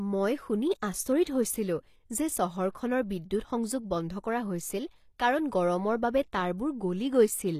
মই শুনি আচৰিত হৈছিলো যে চহৰখনৰ বিদ্যুৎ সংযোগ বন্ধ কৰা হৈছিল কাৰণ গৰমৰ বাবে তাঁৰবোৰ গলি গৈছিল!